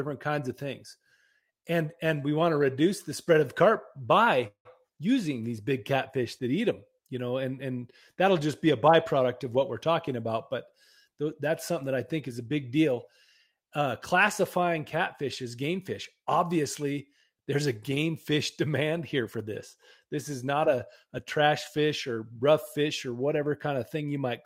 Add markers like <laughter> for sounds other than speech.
different kinds of things and and we want to reduce the spread of carp by using these big catfish that eat them you know and and that'll just be a byproduct of what we're talking about but th- that's something that i think is a big deal uh, classifying catfish as game fish obviously there's a game fish <laughs> demand here for this this is not a, a trash fish or rough fish or whatever kind of thing you might